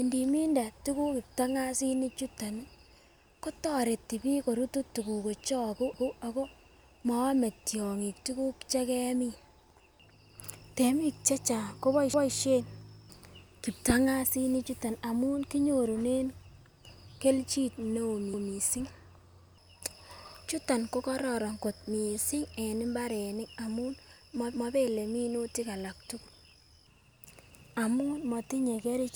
indiminde tukuk kiptangezinik chuton nii kotoreti bik korutu tukuk kochoku ako mo ome tyongik tukuk chekemin. Temik chechang koboishen kiptangazinik chuton amun kinyorunen keljin neo missing, chuton ko kororon kot missing en imbarenik amun mobile minutik alak tukuk amun motinye kerichek